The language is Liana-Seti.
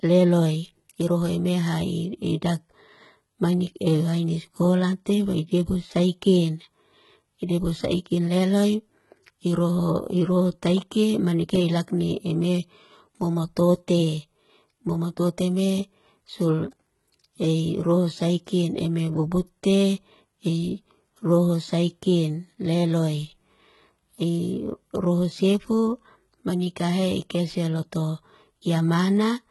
leloy. Irohi me haiidak mainik ew wainisakolante, wa idebu saikin. Idebu saikin leloy iroho, iroho taike, manike ilakni eme momotote. Momotote me sul e roho saikin eme bobote e roho saikin leloy. E roho sefu manikahe ikese loto ya mana.